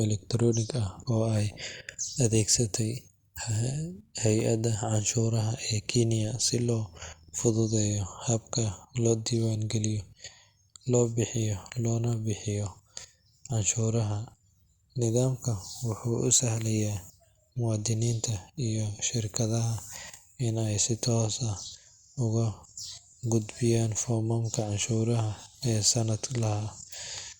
elektaroonig ah oo ay adeegsatay hay’adda canshuuraha ee Kiiniya si loo fududeeyo habka loo diiwaangeliyo, loo buuxiyo loona bixiyo canshuuraha. Nidaamkan wuxuu u sahlayaa muwaadiniinta iyo shirkadaha in ay si toos ah uga gudbiyaan foomamka canshuuraha ee sanadlaha ah,